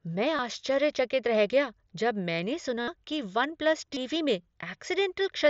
मैं आश्चर्यचकित रह गया जब मैंने सुना कि वन प्लस टीवी में ऐक्सिडेंटल